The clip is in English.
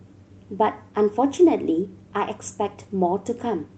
but unfortunately I expect more to come